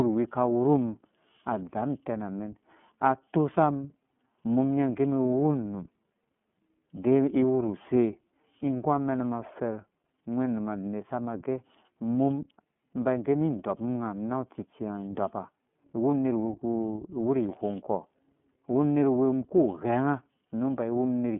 uwurwi aka awuru umum adzaa umum inya ugɛ umum iwu uwu unum de umum iwuru use igũ amen ma adɛɛr ungwe umum iba ige umum idɔ bu unga inangu ucici anga idɔba uner. uwuku uwuri igha ɔngkɔ iwu unerwi umum iwu kughɛnga niba iwum uner